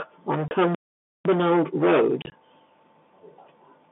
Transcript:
on Cumbernauld Road.